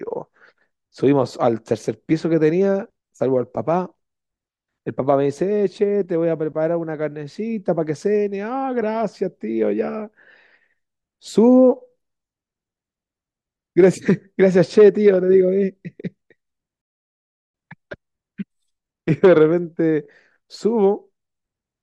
yo. Subimos al tercer piso que tenía, salvo al papá. El papá me dice, "Eh, che, te voy a preparar una carnecita para que cene. Ah, gracias, tío, ya. Subo, gracias, gracias, che, tío, le digo, eh. Y de repente subo,